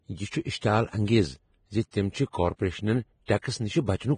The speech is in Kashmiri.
یہ چھ اشتعال انگیز ز تم چھ كارپوریشنن ٹیکس نش بچنُک